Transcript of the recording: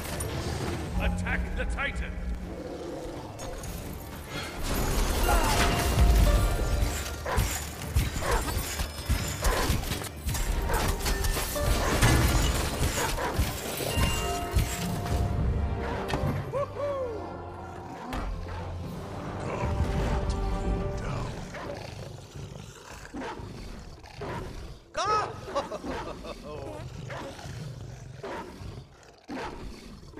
Attack the Titan!